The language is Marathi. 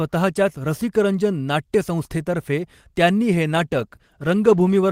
स्वतःच्याच रसिकरंजन नाट्यसंस्थेतर्फे त्यांनी हे नाटक रंगभूमीवर